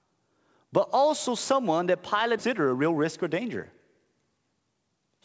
but also someone that Pilate consider a real risk or danger. He